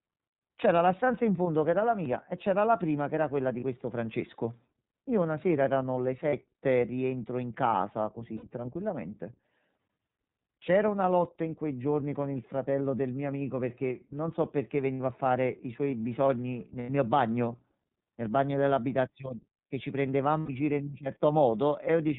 C'era la stanza in fondo che era la mia e c'era la prima che era quella di questo Francesco. Io una sera erano le sette, rientro in casa così tranquillamente. C'era una lotta in quei giorni con il fratello del mio amico perché non so perché veniva a fare i suoi bisogni nel mio bagno, nel bagno dell'abitazione, che ci prendevamo in giro in un certo modo e io